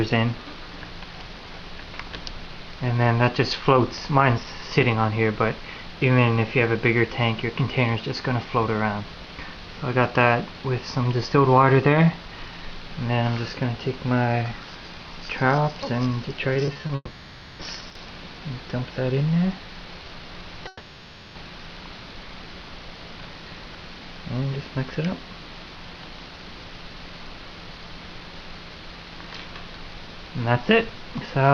is in. And then that just floats. Mine's sitting on here, but even if you have a bigger tank your container is just gonna float around so I got that with some distilled water there and then I'm just gonna take my triops and detritus and and dump that in there and just mix it up and that's it so